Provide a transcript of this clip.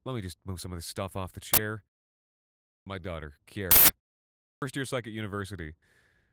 let me just move some of this stuff off the chair. My daughter, Kiara, first year psych at university,